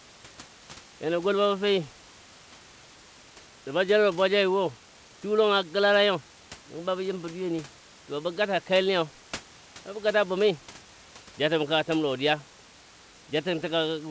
kena gol wabɔ fei nəba jel a lɔ bwajaiwo, tuu lɔngɔ a gəlala nyo nəngo babə yim fɔ dweyeni səbə gata kelniyo a bə gata bumi jatəm kəka təm lɔdiya, jatəm təka